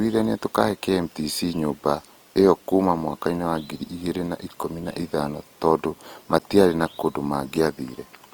kũhe KMTC nyũmba ĩyo kuuma mwaka wa ngiri igĩrĩ na ikũmi na ithano tondũ matiarĩ na kũndũ mangĩathiire.